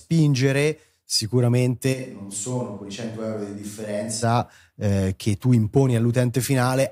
spingere, sicuramente non sono quei 100 euro di differenza eh, che tu imponi all'utente finale